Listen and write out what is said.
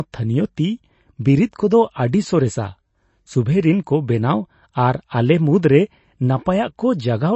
ᱛᱷᱟᱹᱱᱤᱭᱚ ᱛᱤᱼᱵᱤᱨᱤᱫ ᱠᱚᱫᱚ ᱟᱹᱰᱤ ᱥᱚᱨᱮᱥᱟ ᱥᱩᱵᱷᱮᱨᱤᱱ ᱠᱚ ᱵᱮᱱᱟᱣᱟ ᱟᱨ ᱟᱞᱮ ᱢᱩᱫᱽᱨᱮ ᱱᱟᱯᱟᱭᱟᱜ ᱠᱚ ᱡᱟᱜᱟᱣ